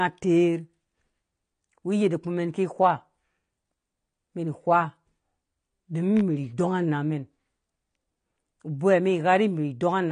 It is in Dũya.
tɛr wu yedde kpumɛn ki wha mɛn ki wha mɛn wha omin merh idong na anaa mɛn boi ha mɛn ghaa ni imerh idɔng na